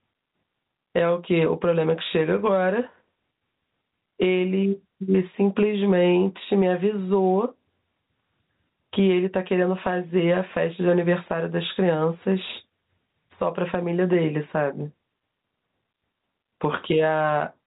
é o que o problema que chega agora. Ele, ele simplesmente me avisou que ele tá querendo fazer a festa de aniversário das crianças só pra família dele, sabe? Porque a,